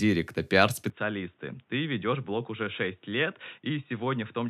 директа, пиар-специалисты. Ты ведешь блог уже 6 лет, и сегодня в том